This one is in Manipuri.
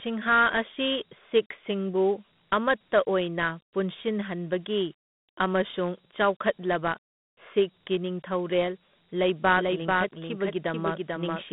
ꯁꯤꯡꯍ ꯑꯁꯤ ꯁꯤꯈꯁꯤꯡꯕꯨ ꯑꯃꯠꯇ ꯑꯣꯏꯅ ꯄꯨꯟꯁꯤꯟꯍꯟꯕꯒꯤ ꯑꯃꯁꯨꯡ ꯆꯥꯎꯈꯠꯂꯕ ꯁꯤꯈꯀꯤ ꯅꯤꯡꯊꯧꯔꯦꯜ ꯂꯩꯕꯥꯛ ꯂꯤꯡꯈꯠꯈꯤꯕꯒꯤꯗꯃꯛ